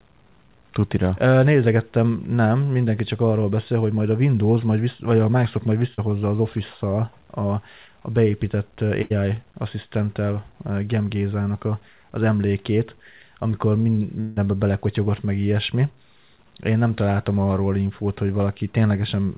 Tutira. Nézegettem, nem, mindenki csak arról beszél, hogy majd a Windows, majd vissza, vagy a Microsoft majd visszahozza az Office-szal a, a beépített AI asszisztenttel Gemgézának a, az emlékét, amikor min, mindenbe belekotyogott meg ilyesmi. Én nem találtam arról infót, hogy valaki ténylegesen